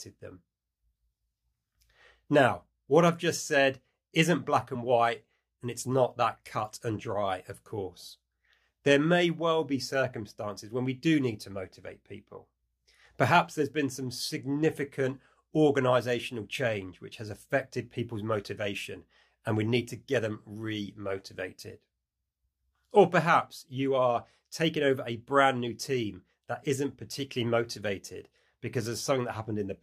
them. Now, what I've just said isn't black and white, and it's not that cut and dry, of course. There may well be circumstances when we do need to motivate people. Perhaps there's been some significant organisational change which has affected people's motivation, and we need to get them re motivated. Or perhaps you are taking over a brand new team that isn't particularly motivated because of something that happened in the